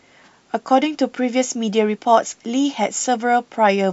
according to previous media reports Lee had several prior